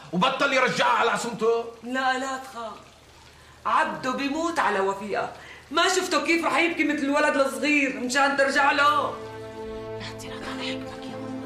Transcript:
وبطل يرجعها على عصمته لا لا تخاف عبده بيموت على وفيقه ما شفته كيف رح يبكي مثل الولد الصغير مشان ترجع له نهدي لك على حكمك يا